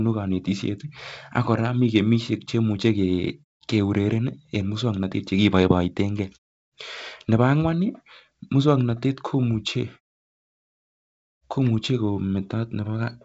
konetisiet ak kora mi gemisiek che imuche keureren en musuoknotet chekibaibaitenge. Nepo ang'wan, musuoknotet komuche komuche